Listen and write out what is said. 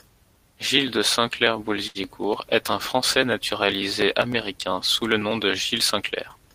Gilles de Saint-Clair-Boulzicourt est un Français naturalisé Américain sous le nom Gil Sinclair.